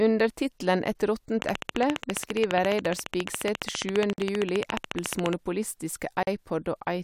Under tittelen "Et råttent eple" beskriver Reidar Spigseth 7. juli Apples monopolistiske iPod- og